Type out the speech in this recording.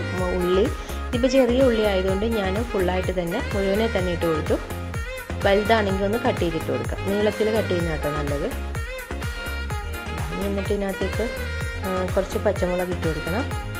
ഉള്ളി ഇപ്പോൾ ചെറിയ ഉള്ളി ആയതുകൊണ്ട് ഞാൻ ഫുള്ളായിട്ട് തന്നെ മുഴുവനെ തന്നെ ഇട്ട് കൊടുത്തു വലുതാണെങ്കിൽ ഒന്ന് കട്ട് ചെയ്തിട്ട് കൊടുക്കാം നീളത്തിൽ കട്ട് ചെയ്യുന്ന കേട്ടോ നല്ലത് എന്നിട്ട് ഇതിനകത്തേക്ക് കുറച്ച് പച്ചമുളക് ഇട്ട് കൊടുക്കണം